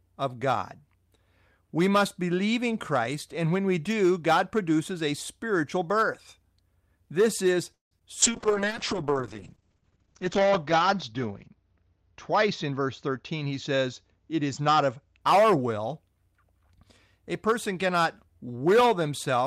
of God. We must believe in Christ, and when we do, God produces a spiritual birth. This is supernatural birthing. It's all God's doing. Twice in verse 13, he says, It is not of our will. A person cannot will themselves